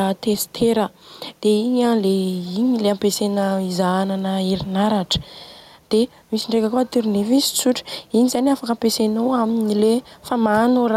a testera, dia igny an igny le ampiasaina izahanana herinaratra. Dia misy ndreka kôa tournevis tsotra, Igny zany an fampiasainô amin'le famahanô